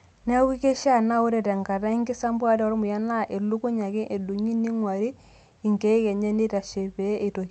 Neeku keishaa naa ore tenkata enkisampuare ormuya, naa ilukuny ake edung'uni neing'uari inkeek enye eitashe pee eitoki